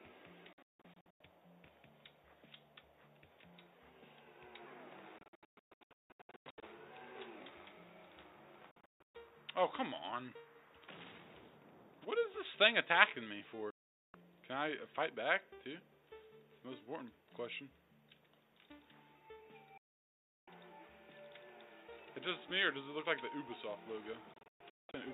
Oh, come on. What is this thing attacking me for? Can I fight back, too? It's the most important question. It just me, or does it look like the Ubisoft logo? Are they saying